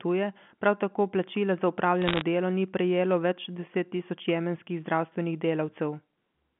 obratuje, prav tako plačila za opravljeno delo ni prejelo več deset tisoč jemenskih zdravstvenih delavcev.